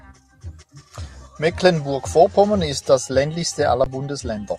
Mecklenburg-Vorpommern ist das ländlichste aller Bundesländer.